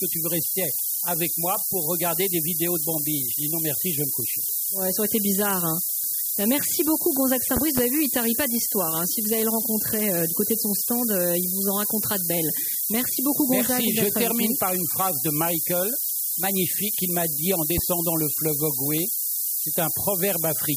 que tu veux rester avec moi pour regarder des vidéos de Bambi Je dis Non, merci, je vais me coucher. Ouais, ça aurait été bizarre. Hein. Bah, merci beaucoup, Gonzague Saint-Brice. Vous avez vu, il tarit pas d'histoire. Hein. Si vous allez le rencontrer euh, du côté de son stand, euh, il vous en racontera de belles. Merci beaucoup, Gonzague. Merci. Je termine par une phrase de Michael, magnifique, Il m'a dit en descendant le fleuve Ogwe c'est un proverbe